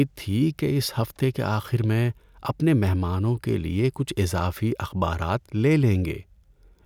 تھی کہ اس ہفتے کے آخر میں اپنے مہمانوں کے لیے کچھ اضافی اخبارات لے لیں گے